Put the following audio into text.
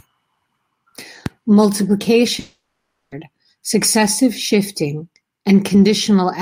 Multiplication successive shifting and conditional